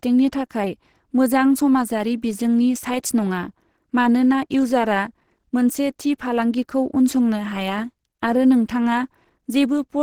थाखाय मोजां समाजारि बिजोंनि साइट्स नङा, मानोना इउजारा मोनसे थि फालांगिखौ उनसंनो हाया आरो नोंथाङा जेबो